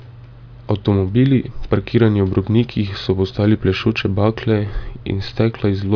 Avtomobili, parkirani ob robnikih, so postali plešoče bakle in stekla